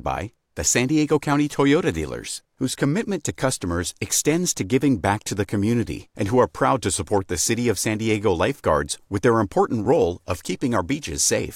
by the San Diego County Toyota dealers, whose commitment to customers extends to giving back to the community and who are proud to support the City of San Diego lifeguards with their important role of keeping our beaches safe.